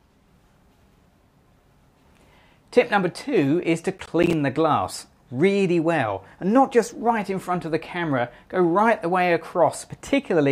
Tip number two is to clean the glass really well. And not just right in front of the camera, go right the way across, particularly